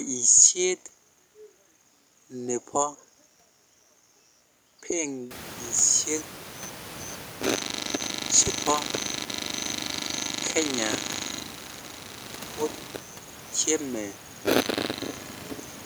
boishet nebo bengishiek chebo bengi